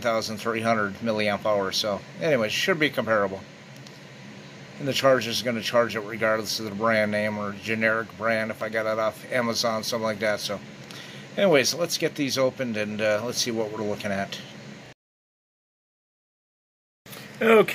1300 milliamp hours. So, anyway, should be comparable. And the charger is going to charge it regardless of the brand name or generic brand if I got it off Amazon, something like that. So, anyways, let's get these opened and uh, let's see what we're looking at. Okay,